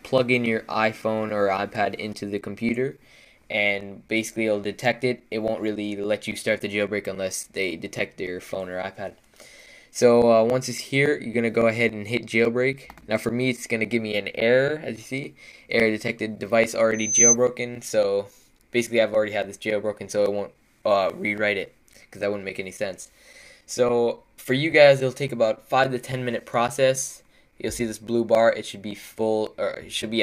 plug in your iPhone or iPad into the computer and basically it'll detect it. It won't really let you start the jailbreak unless they detect your phone or iPad. So uh, once it's here, you're going to go ahead and hit jailbreak. Now for me, it's going to give me an error, as you see. Error detected, device already jailbroken. So basically I've already had this jailbroken, so it won't uh, rewrite it because that wouldn't make any sense. So for you guys, it'll take about 5 to 10 minute process you'll see this blue bar. It should be full, or it should be